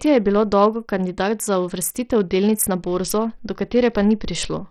je bilo dolgo kandidat za uvrstitev delnic na borzo, do katere pa ni prišlo.